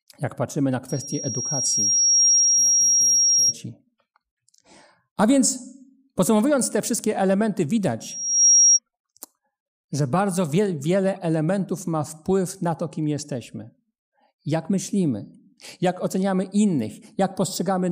jak patrzymy na kwestię edukacji naszych dzie dzieci. A więc, podsumowując te wszystkie elementy, widać, że bardzo wie, wiele elementów ma wpływ na to, kim jesteśmy, jak myślimy, jak oceniamy innych, jak postrzegamy